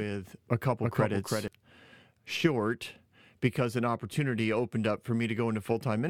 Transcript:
with a couple credits short because an opportunity opened up for me to go into full time